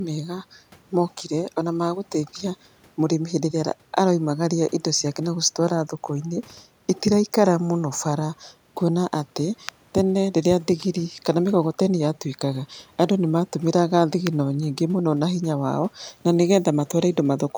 mega mokire ona ma gũteitia mũrĩmi hĩndĩ ĩríĩa aroimagaria indo ciake na gũcitwara thoko-inĩ, itiraikara mũno bara kuona atĩ tene rĩrĩa ndigiri kana migogoteni yatũĩkaga andũ nĩmatũmĩraga thigino nyingĩ mũno na hinya wao na nĩ getha matware indo